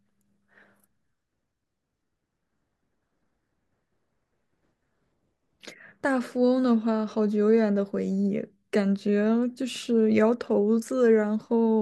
大富翁的话，好久远的回忆，感觉就是摇骰子，然后